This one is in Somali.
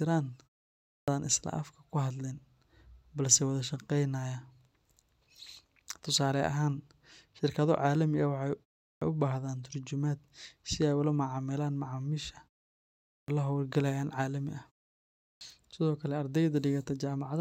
jiraan dadka aan isla afka ku hadlin balse wada shaqaynaya. Tusaale ahaan, shirkado caalami ah waxay u baahdaan turjumaad si ay ula macaamilaan macaamiisha la-hawlgalayaal caalami ah. Sidoo kale, ardayda dhigata jaamacadaha